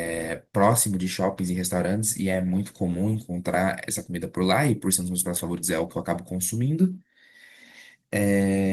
é, próximo de shoppings e restaurantes e é muito comum encontrar essa comida por lá. E por ser um dos meus pratos favoritos, é o que eu acabo consumindo.